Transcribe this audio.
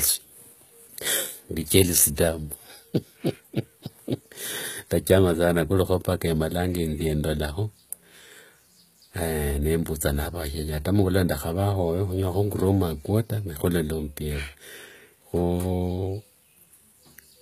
ni chelsea damu ndachama sana nikukhulikho empaka thie endolakho. ethia ndolakho nembutha nende vashiange. Ata mungolove ndakhavakhoyo ni khungwakho a quarter nikhulola mpira ndachama